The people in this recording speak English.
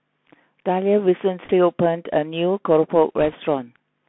Dalia recently opened a new Keropok restaurant